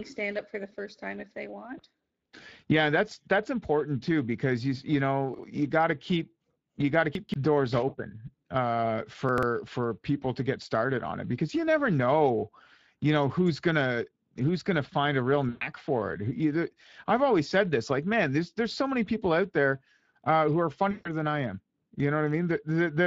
stand up for the first time if they want. Yeah, that's that's important too because you you know you got to keep you got to keep the doors open uh, for for people to get started on it because you never know, you know who's gonna who's gonna find a real knack for it. I've always said this, like man, there's there's so many people out there uh, who are funnier than I am. You know what I mean? That, that